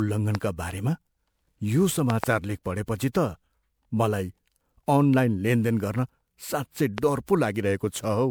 उल्लङ्घनका बारेमा यो समाचार लेख पढेपछि त मलाई अनलाइन लेनदेन गर्न साँच्चै डर पो लागिरहेको छ हौ।